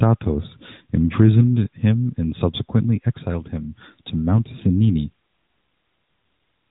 imprisoned him, and subsequently exiled him to Mount Sinai.